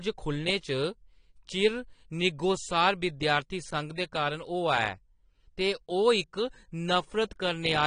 खु 'ल्लने च चिर निग्गोसार विद्यार्थी संघ दे कारण होआ ऐ ते ओह् इक नफरत करने